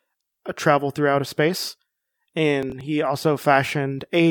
uh, travel throughout a space. And he also fashioned a